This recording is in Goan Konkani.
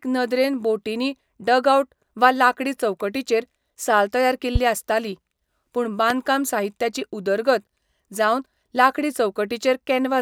नदरेन बोटींनी डगआउट वा लांकडी चौकटीचेर साल तयार केल्लीं आसतालीं, पूण बांदकाम साहित्याची उदरगत जावन लांकडी चौकटीचेर कॅनव्हास